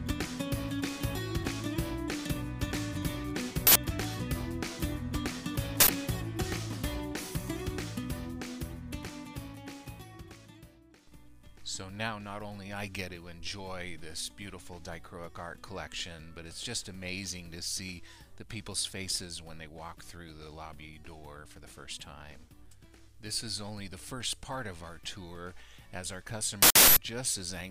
now not only I get to enjoy this beautiful dichroic art collection, but it's just amazing to see the people's faces when they walk through the lobby door for the first time. This is only the first part of our tour, as our customers are just as